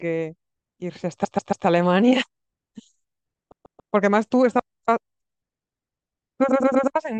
que irse hasta Alemania, porque más tú estabas, ah, tú estabas en